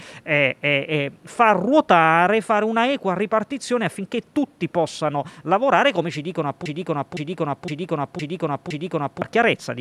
eh, eh, eh, far ruotare, fare una equa ripartizione affinché tutti possano lavorare come ci dicono appunto far chiarezza, di